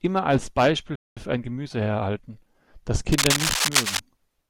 immer als Beispiel für ein Gemüse herhalten, das Kinder nicht mögen.